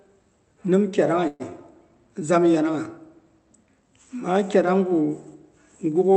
nim kyarangnyi zam yanangha. Ama kyarangu gu'kwu